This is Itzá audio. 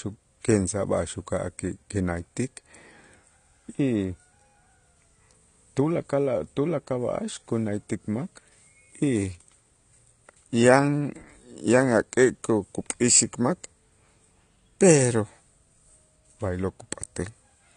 kinsaj, ba'ax uka'aj ki- kinnaaytik y tulakal a' tulakal b'a'ax kunaaytik mak y yan yan kup'i'ixik mak, pero b'aylo' kupat'äl.